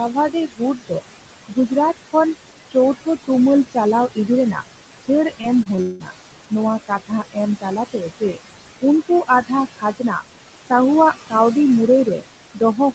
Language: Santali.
ᱫᱟᱵᱷᱟᱰᱮ ᱜᱩᱴ ᱫᱚ ᱜᱩᱡᱚᱨᱟᱴ ᱠᱷᱚᱱ ᱪᱳᱣᱛᱷᱚ ᱛᱩᱢᱟᱹᱞ ᱪᱟᱞᱟᱣ ᱤᱫᱤ ᱨᱮᱱᱟᱜ ᱪᱷᱟᱹᱲ ᱮᱢ ᱦᱩᱭᱞᱮᱱᱟ ᱱᱚᱣᱟ ᱠᱟᱛᱷᱟ ᱮᱢ ᱛᱟᱞᱟᱛᱮ ᱡᱮ ᱩᱱᱠᱩ ᱟᱫᱷᱟ ᱠᱷᱟᱡᱽᱱᱟ ᱥᱟᱦᱩᱣᱟᱜ ᱠᱟᱹᱣᱰᱤ ᱢᱩᱨᱟᱹᱭ ᱨᱮ ᱫᱚᱦᱚ ᱦᱩᱭᱩᱜᱼᱟ